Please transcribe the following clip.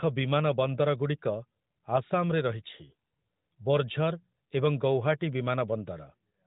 ବିମାନ ବନ୍ଦରଗୁଡ଼ିକ ଆସାମରେ ରହିଛି, ବୋର୍ଝର୍ ଏବଂ ଗୌହାଟୀ ବିମାନ ବନ୍ଦର